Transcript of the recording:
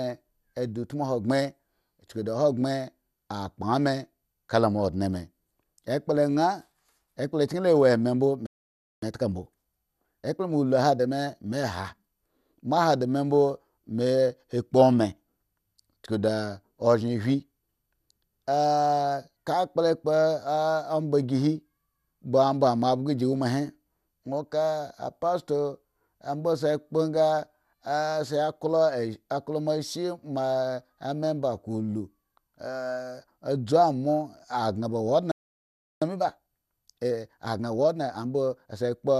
e di utmu ahogbren uchuku da hogben akpan me kala moa ondne me ekpla nha ekpla chki la wo me mbo me ka mbo ekplo moa ulu han di me me han moa han di me mbo me eh kpo me chuku da ozhen hwin akpla kpo ah omba gi hi mba omba mabhgo ba gi womahi ŋwo ka apastor a mbo sa kpo nga ah sa klo ashe a sa wo moashe moa amember ba ulu ah dzu moa akaŋ ba wo ondne mi ba eh akan wo ondne ambo sa kpo